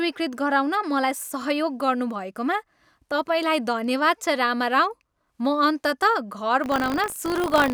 स्वीकृत गराउन मलाई सहयोग गर्नुभएकोमा तपाईँलाई धन्यवाद छ, रामाराव। म अन्ततः घर बनाउन सुरु गर्न